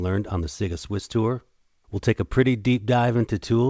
learned on the siga swiss tour we'll take a pretty deep dive into tools